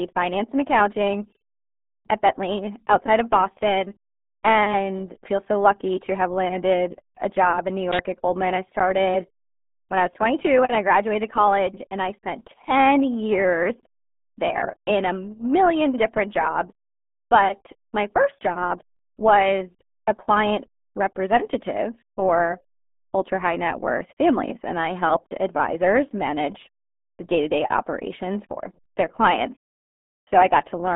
finance and accounting at Bentley outside of Boston and feel so lucky to have landed a job in New York at Goldman. I started when I was 22 and I graduated college and I spent 10 years there in a million different jobs. But my first job was a client representative for ultra high net worth families, and I helped advisors manage the day to day operations for their clients. So I got to